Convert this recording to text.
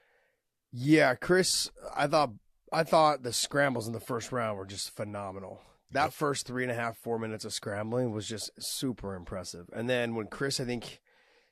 Yeah, Chris, I thought I thought the scrambles in the first round were just phenomenal. That first three and a half, four minutes of scrambling was just super impressive. And then when Chris, I think,